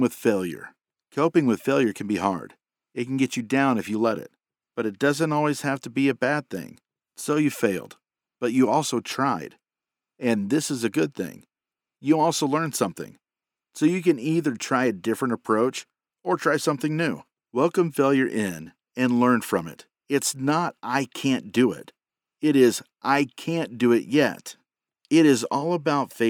with Failure. Coping with failure can be hard. It can get you down if you let it, but it doesn't always have to be a bad thing. So you failed, but you also tried. And this is a good thing. You also learned something. So you can either try a different approach or try something new. Welcome failure in and learn from it. It's not, I can't do it. It is, I can't do it yet. It is all about